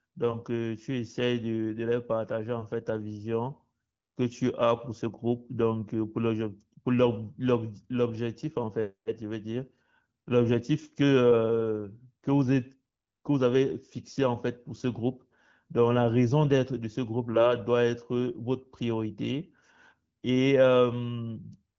Donc, euh, tu essayes de, de leur partager en fait ta vision que tu as pour ce groupe, donc euh, pour l'obje- pour l'ob- l'ob- l'objectif en fait, je veux dire, l'objectif que, euh, que vous êtes, que vous avez fixé en fait pour ce groupe. Donc, la raison d'être de ce groupe-là doit être votre priorité et euh,